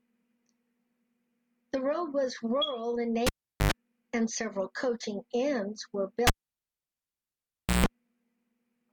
The road was rural in and several coaching inns were built